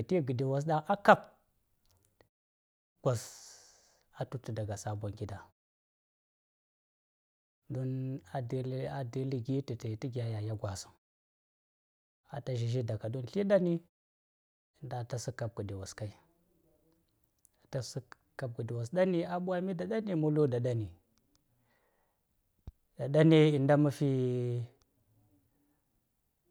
gati gaɗi wos ɗaŋ a kab, gwos a tuta daga ɗi sabon gida, don a dali, a da li gi ta tayi ta gya: yaya gwasaŋ. A ta shishi daga ɗan sla ɗani, nda a ta slaŋ Kab gaɗiwoskai. A ta slaŋ kab gaɗiwos ɗani, a ɓwa mi ɗa ɗani, ma lu ɗa ɗani. Ɗa ɗani nda "ma fi-ma